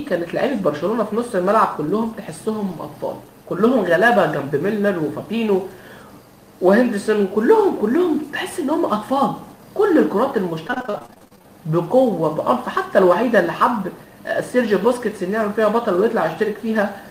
كانت لعيبه برشلونه في نص الملعب كلهم تحسهم اطفال كلهم غلابه جنب ميلنر وفابينو وهندرسون كلهم كلهم تحس ان هم اطفال كل الكرات المشتركه بقوه بعنف حتى الوحيده اللي حب آه، سيرجيو بوسكيتس انه يعمل فيها بطل ويطلع يشترك فيها